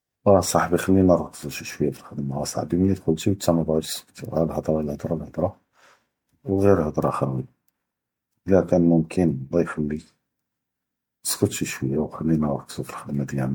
אסח’בי כלינא רקזו שי שוייה פי אלח’דמה, אסח’בי מלי דכלתי תא מבאגאש תסקט אללהדרה, אללהדרה, אללהדרה, ו ע’יר הלדרה חאוויה, לקאן מומקין אללה יח’ליק סקט שי שוייה ו כלינא רקזו פי אלח’דמה דיאלנא,